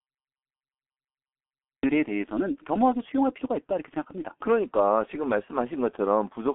지적들에 대해서는 겸허하게 수용할 필요가 있다 이렇게 생각합니다. 그러니까 지금 말씀하신 것처럼 부속실을